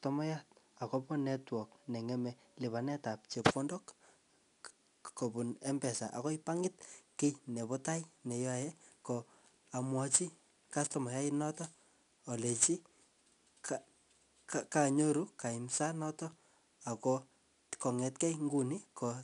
kastomayat akobo network ne ng'eme lipanet ap chepkondok kobun mpesa akoi pangit, kiy nebo tai ne ayae ko amwochi kastomait notok alechi ka-ka-kanyoru kaimsat noton ako kengetkei nguni